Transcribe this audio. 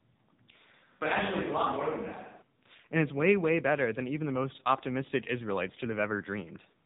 But actually, it's a lot more than that and it's way, way better than even the most optimistic Israelites could have ever dreamed.